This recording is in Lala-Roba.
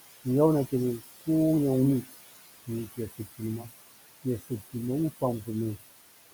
nɚn yau nɚ keme ko yàmai mee ki yi sɚk tinima yi sɚk tinima u pamsɚ mee